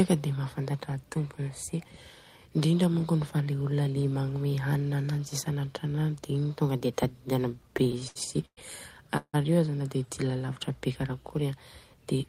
dia mahafantatra an'ny tompony. Sy indrindra moko fa le olona magnome hanina ananjy isanandro isanandro dia iny tonga dia tadidiny be sy ary io aza nade dila lavitra be karakory dia